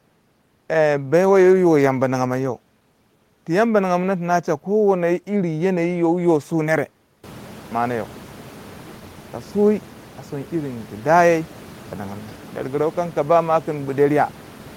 em baiwa wu yo yamba ninga manyo, ko wono iri wu yo su nere ma ana yoh ka sui a son irin tu daya ba ningan mina nur wu gira wukan ka ba ma kun bu deriya